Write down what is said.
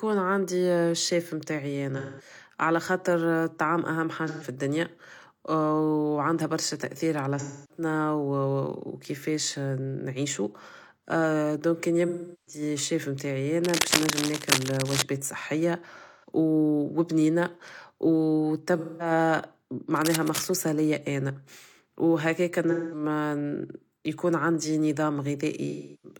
يكون عندي شاف متاعي انا علخاطر الطعام اهم حاجة فالدنيا و عندها برشا تأثير على صحتنا و كيفاش نعيشو دونك كان يمنع عندي شاف متاعي انا بش نجم ناكل وجبات صحية و بنينة و تبدا معناها مخصوصة ليا انا و هكاكا يكون عندي نظام غدائي